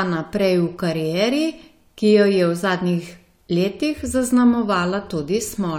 naprej v karieri, ki jo je v zadnjih letih zaznamovala tudi smola.